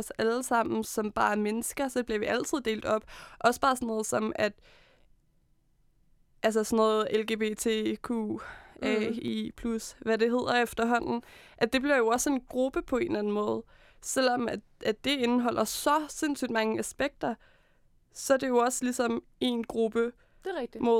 os alle sammen som bare mennesker, så bliver vi altid delt op. Også bare sådan noget som, at altså sådan noget LGBTQ mm. i plus, mm. hvad det hedder efterhånden, at det bliver jo også en gruppe på en eller anden måde. Selvom at, at det indeholder så sindssygt mange aspekter, så er det jo også ligesom en gruppe det er rigtigt. mod,